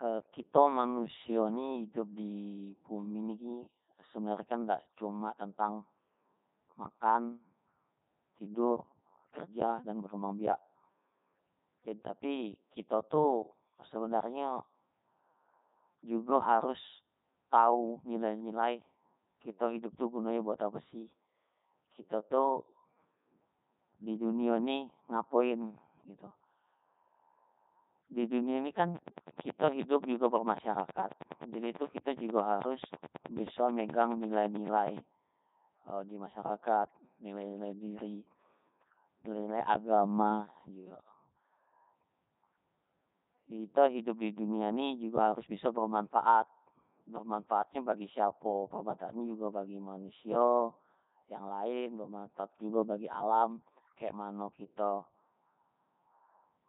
kito manusio ni hidup di bumi ni sebenarnyo kan dak cumin tentang, makan, tidur, kerja dan berkembang biak, jadi kito tu sebenarnyo jugo harus tau nila-nilai kito hidup tu gunonyo buat apo sih, kito tu di dunio ini ngapoin gitu, di dunio ini kan kito hidup jugo bermasyarakat, jadi tu kito jugo harus biso megang nilai-nilai di masyarakat, nilai-nilai diri, nilai-nilai agama jugo, kito hidup di dunia ini jugo harus biso bermanfaat, bermanfaat bagi siapo, bermanfaat nyo jugo bagi manusio yang lain, bermanfaat jugo bagi alam, kek mano kito